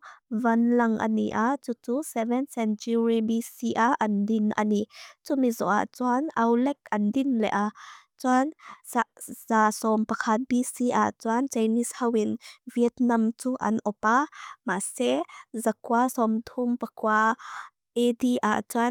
van lang ani a tutu 7th century BC a an din ani. Tumiso a tuan aulek an din le a. Tuan za som pakat BC a tuan Chinese hawin, Vietnam tu an opa, ma se, za kwa som tum pakwa 80 a tuan,